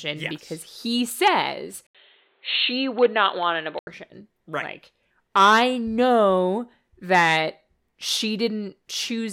yes. because he says she would not want an abortion. Right. Like, I know that she didn't choose